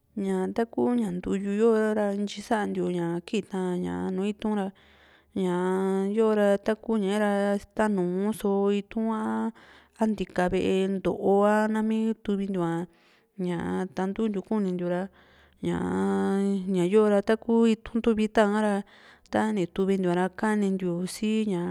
ña taku ña ntuyu yo ra ntyi santiu ña kita´n nùù itu´n ra ñaa yo´ra taku ñaera tanuu so itu´n a ntika ve´e ntoo a nami tuvintiua ña tantuntia kunintiu ra ñaa ñayora taku itu´n tu vita ra ta ni tuvintua ra kanintiu si´ñaa